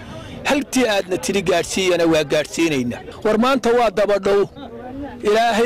haltii aadna tidhi gaadhsiiyana waa gaadhsiinaynaa war maanta waa dabadhow ilaahay